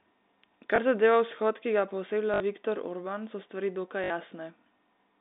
Kar zadeva vzhod, ki ga pooseblja Viktor Orban, so stvari dokaj jasne.